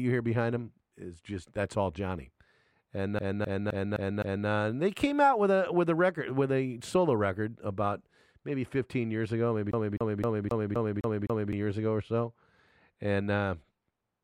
you hear behind him is just that's all Johnny. And, uh, they came out with a with a record with a solo record about maybe 15 years ago, maybe years ago or so, and uh,